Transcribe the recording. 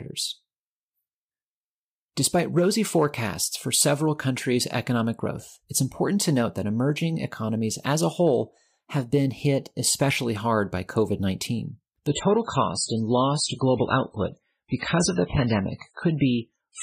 competitors. Despite rosy forecasts for several countries' economic growth, it's important to note that emerging economies as a whole have been hit especially hard by COVID 19. The total cost in lost global output because of the pandemic could be